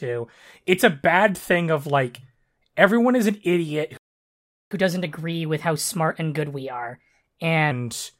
too, it's a bad thing of like everyone is an idiot who doesn't agree with how smart and good we are and